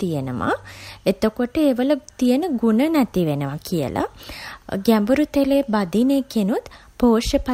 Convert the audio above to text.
තියෙනවා, එතකොට ඒවල තියෙන ගුණ නැති වෙනවා කියලා. ගැඹුරු තෙලේ බදින එකෙනුත් පෝෂ්‍ය